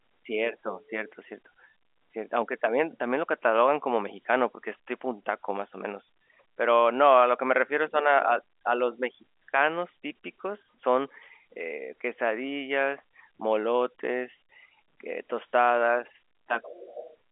Cierto, cierto, cierto. Cierto, aunque también, también lo catalogan como mexicano, porque es tipo un taco más o menos. Pero no, a lo que me refiero son a, a, a los mexicanos típicos, son eh, quesadillas, molotes, eh, tostadas, tacos,